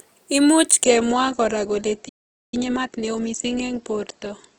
Imuch kemwa kora kole tinye maat neo missing eng borto.